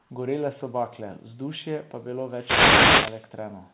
Gorele so bakle, vzdušje pa je bilo več kot le naelektreno.